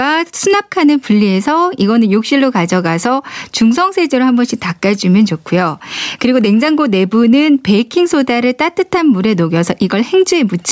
수납칸을 분리해서 이거는 욕실로 가져가서 중성세제로 한 번씩 닦아주면 좋고요. 그리고 냉장고 내부는 베이킹 소다를 따뜻한 물에 녹여서 이걸 행주에 묻히고